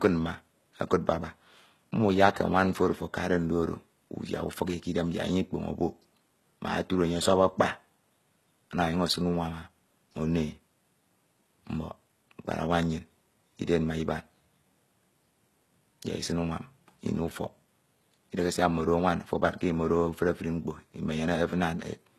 mma okud baba umuyakke nwan ofo oro ofo akade ndo do uyak ufik e k'idem yak enye ikpoñ obo mak otude enye ọsọp akpa, ana ọnyuñ esin unwam one mbọk mkparawa nnyin idem ma iban yak isin unwam ino ufọk idihe siak mmodo nwan afo abad ke emo imido efuri efuri mkpo imenyene heaven and earth